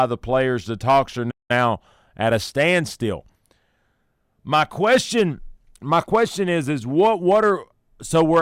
the players. The talks are now at a standstill. My question my question is is what what are so we're